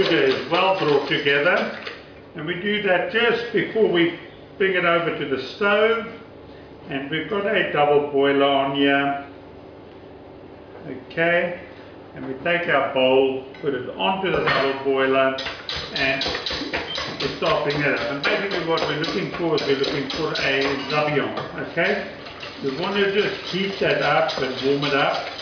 sugar is well brought together and we do that just before we bring it over to the stove and we've got a double boiler on here Okay, and we take our bowl, put it onto the double boiler, and we're stopping it up. And basically what we're looking for is we're looking for a sabayon, okay? We want to just heat that up and warm it up.